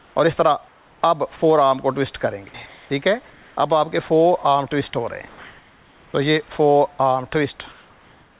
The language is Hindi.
और इस तरह अब फोर आर्म को ट्विस्ट करेंगे ठीक है अब आपके फोर आर्म ट्विस्ट हो रहे हैं तो ये फोर आर्म ट्विस्ट